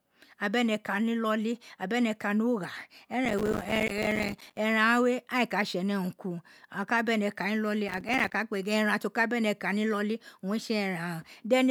aghan bene ka ni iloli, agha bene kani ugha eren we eran ghan we aghan es ku tse ene urun ki urun aghan ka bene kan iloli eren aka kpe eran ti o ka bene kani dolu owun re tse eran ghan, then